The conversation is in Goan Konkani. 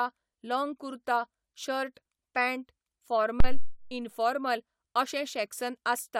Long kurta, shirt, pant, formal, informal अशें शेक्सन आसता.